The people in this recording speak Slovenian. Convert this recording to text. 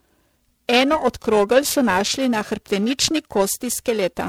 Eno od krogel so našli na hrbtenični kosti skeleta.